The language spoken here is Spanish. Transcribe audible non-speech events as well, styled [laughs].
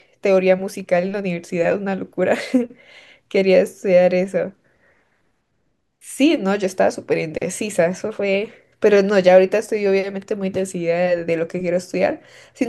teoría musical en la universidad, una locura. [laughs] Quería estudiar eso. Sí, no, yo estaba súper indecisa, eso fue... Pero no, ya ahorita estoy obviamente muy decidida de, de lo que quiero estudiar, sino